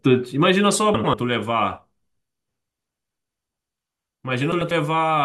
tu- imagina só, mano, tu levar. Imagina tu levar